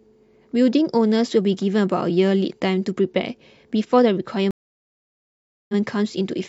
building owners will be given about year's lead time to prepare before the requirement comes into